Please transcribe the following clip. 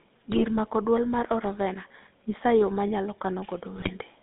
Gir mako duol mar orevena, nyisa yoo ma anyalo kano godo wende